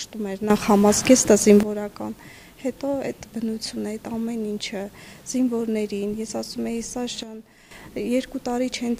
պաշտում էր, նախ համազգեստը զինվորական, հետո այդ բնությունը, այդ ամեն ինչը զինվորներին, ես ասում եի, Սաշան, երկու տարի չեն